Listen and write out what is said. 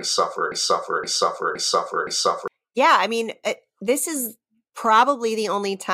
suffer Yeah. I mean, it, this is probably the only time